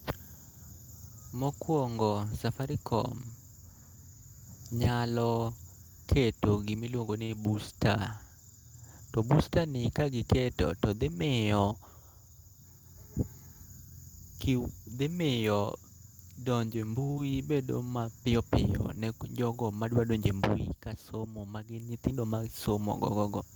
Mokwongo Safaricom nyalo keto gimiluongo ni busta, to bustani ka giketo to dhimiyo, dhimiyo donje mbui bedo mapiyo piyo ne jogo madwa donje mbui ka somo ma gin nyithindo ma somo gogogo.